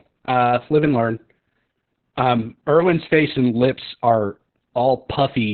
Uh, live and learn. Um, Irwin's face and lips are all puffy